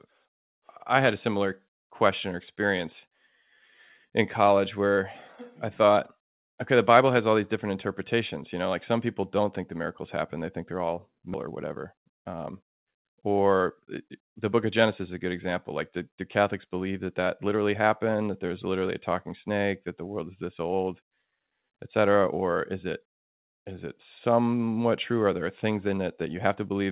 I had a similar question or experience in college where I thought, okay, the Bible has all these different interpretations. You know, like some people don't think the miracles happen; they think they're all or whatever. Um, or the Book of Genesis is a good example. Like, do, do Catholics believe that that literally happened? That there's literally a talking snake? That the world is this old, etc. Or is it is it somewhat true? Are there things in it that you have to believe